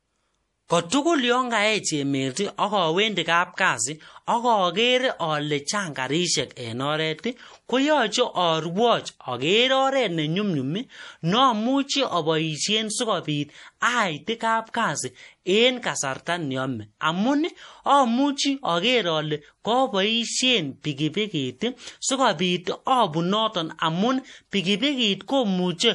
Ko tugul yon kaech emet, ak awendi kapkasi ak agere ale chang karishek en oret, koyache arwoch ager oret ne nyumnyum, ne amuchi aboisien sikobit ait kapkasi en kasarta neyome. Amun amuchi ager ale kaboisien pikipikit, sikobit abun noton amun pikipikit komuche